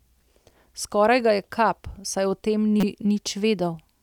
Skoraj ga je kap, saj o tem ni nič vedel.